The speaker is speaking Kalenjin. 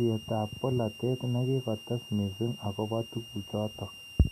Boriet ab bolotet nikikotes missing akobo tukjotok.